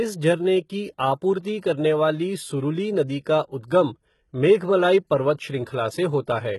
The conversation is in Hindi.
इस झरने की आपूर्ति करने वाली सुरुली नदी का उद्गम मेघमलाई पर्वत श्रृंखला से होता है।